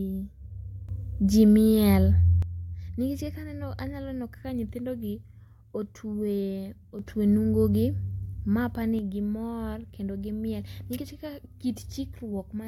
ji miel nikech kaka aneno anyalo neno kaka nyithindogi otuwe, otwe nungogi . Ma apani gimor kendo gimiel nikech kata kit chikruok ma